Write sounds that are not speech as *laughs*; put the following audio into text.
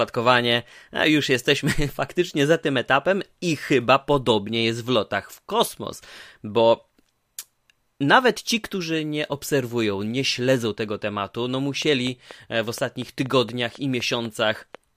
szufladkowanie, już jesteśmy *laughs* faktycznie za tym etapem i chyba podobnie jest w lotach w kosmos, bo nawet ci, którzy nie obserwują, nie śledzą tego tematu, no musieli e, w ostatnich tygodniach i miesiącach